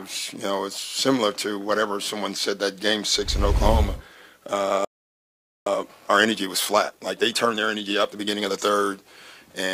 was, you know, it's similar to whatever someone said that game six in Oklahoma. Uh, our energy was flat. Like they turned their energy up the beginning of the third,